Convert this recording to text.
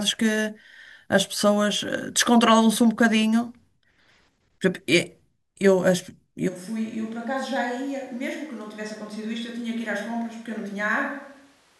que as pessoas eh, descontrolam-se um bocadinho. Por exemplo, e- Eu, as- eu fui, eu por acaso já ia, mesmo que não tivesse acontecido isto, eu tinha que ir às compras porque eu não tinha água.